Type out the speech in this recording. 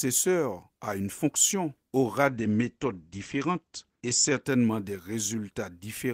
successeur a une fonction, aura des méthodes différentes et certainement des résultats différents,